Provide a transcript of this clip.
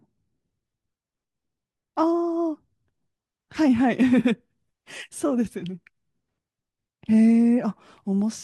ああー、はいはい。そうですよね。へえ、あ、面